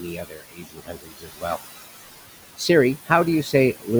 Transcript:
many other Asian countries as well. Siri, how do you say Lunar